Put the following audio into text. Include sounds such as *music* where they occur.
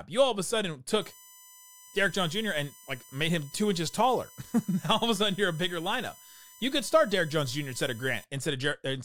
You all of a sudden took Derrick Jones Jr. and like made him two inches taller. *laughs* now all of a sudden you're a bigger lineup. You could start Derrick Jones Jr. instead of Grant instead of Jer- instead